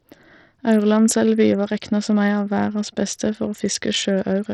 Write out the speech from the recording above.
Aurlandselvi var rekna som ei av verdas beste for å fiske sjøaure.